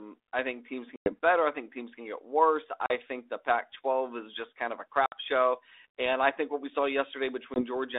um, I think teams can better. I think teams can get worse. I think the Pac-12 is just kind of a crap show, and I think what we saw yesterday between Georgia